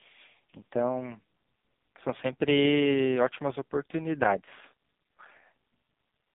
Então, são sempre ótimas oportunidades.